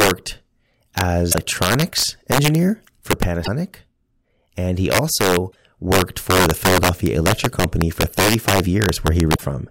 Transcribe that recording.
worked as electronics engineer for Panasonic. And he also worked for the Philadelphia Electric Company for 35 years, where he from.